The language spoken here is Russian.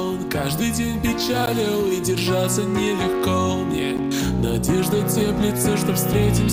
Каждый день печалил и держаться нелегко мне Надежда теплится, что встретимся